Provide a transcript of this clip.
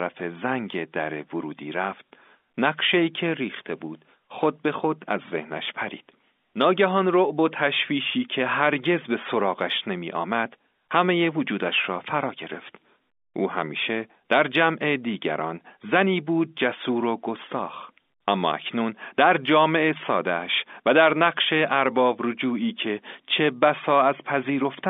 طرف زنگ در ورودی رفت نقشه که ریخته بود خود به خود از ذهنش پرید ناگهان رعب و تشویشی که هرگز به سراغش نمی آمد همه وجودش را فرا گرفت او همیشه در جمع دیگران زنی بود جسور و گستاخ اما اکنون در جامعه سادهش و در نقش ارباب رجوعی که چه بسا از پذیرفتنش